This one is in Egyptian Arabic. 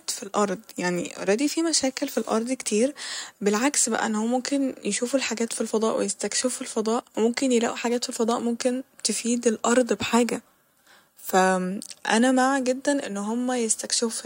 ف الارض يعني اوريدي في مشاكل ف الارض كتير بالعكس بقى ان هو ممكن يشوفو الحاجات ف الفضاء ويستكشفو الفضاء وممكن يلاقو حاجات ف الفضاء ممكن تفيد الأرض بحاجة ف أنا مع جدا ان هما يستكشفو